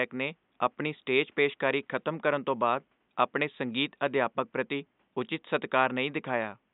ਨੇ ਆਪਣੀ ਸਟੇਜ ਪੇਸ਼ਕਾਰੀ ਖ਼ਤਮ ਕਰਨ ਤੋਂ ਬਾਅਦ ਆਪਣੇ ਸੰਗੀਤ ਅਧਿਆਪਕ ਪ੍ਰਤੀ ਉਚਿਤ ਸਤਿਕਾਰ ਨਹੀਂ ਦਿਖਾਇਆ।